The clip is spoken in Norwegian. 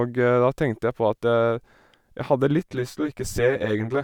da tenkte jeg på at jeg jeg hadde litt lyst til å ikke se, egentlig.